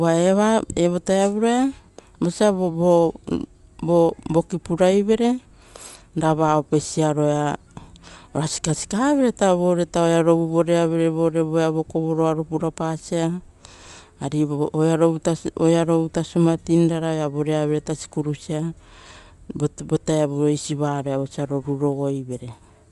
uva evo vutaroia vosa vova voki puraive ra va opesiaroia ora sikasikavereita voreita voreita vorea vere voa. Vokovoro aro pura pasa, ari oearovuta oearovuita tarai oupairara oea varea vereita taraea ousia vo vutaia isivaroia vo rorurogo-ivere.